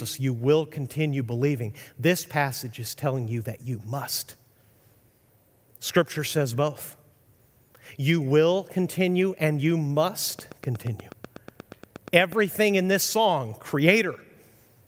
you will continue believing. This passage is telling you that you must. Scripture says both. You will continue and you must continue. Everything in this song, creator,